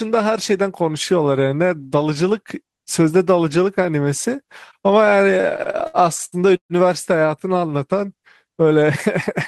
dışında her şeyden konuşuyorlar yani. Ne- Dalıcılık sözde dalıcılık animesi ama yani e, aslında üniversite hayatını anlatan böyle